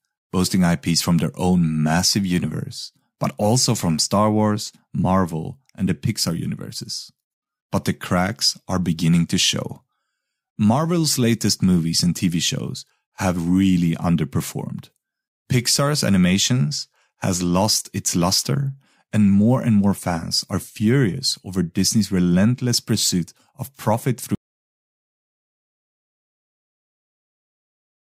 boasting IPs from their own massive universe, but also from Star Wars, Marvel, and the Pixar universes. But the cracks are beginning to show. Marvel's latest movies and TV shows have really underperformed. Pixar's animations has lost its luster, and more and more fans are furious over Disney's relentless pursuit of profit through